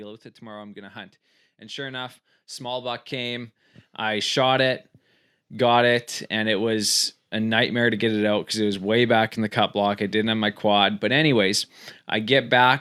with it tomorrow. I'm going to hunt. And sure enough, small buck came. I shot it got it, and it was a nightmare to get it out because it was way back in the cut block. I didn't have my quad. But, anyways, I get back